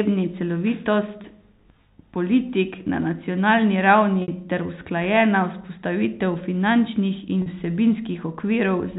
celovitost politik na nacionalni ravni ter usklajena vzpostavitev finančnih in vsebinskih okvirov